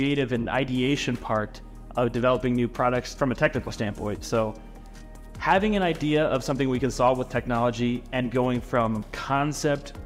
creative and ideation part of developing new products from a technical standpoint. So having an idea of something we can solve with technology and going from concept